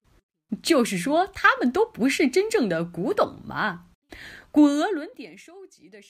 就是说，他们都不是真正的古董嘛。古俄伦典收集的是